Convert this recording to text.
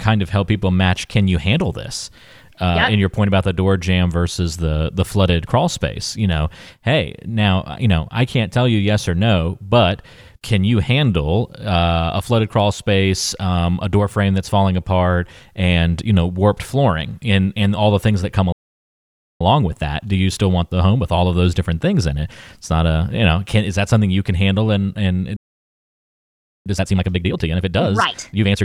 kind of help people match, can you handle this? Uh, in yep. and your point about the door jamb versus the the flooded crawl space. You know, hey, now uh, you know I can't tell you yes or no, but can you handle uh, a flooded crawl space, um, a door frame that's falling apart, and you know warped flooring, and and all the things that come along with that? Do you still want the home with all of those different things in it? It's not a you know can is that something you can handle, and and does that seem like a big deal to you? And if it does, right, you've answered